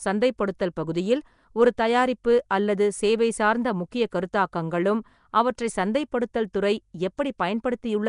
சந்தைப்படுத்தல் பகுதியில், ஒரு தயாரிப்பு அல்லது சேவை சார்ந்த முக்கியக் கருத்தாக்கங்களும், அவற்றை சந்தைப்படுத்தல் துறை எப்படிப் பயன்படுத்தியுள்ளது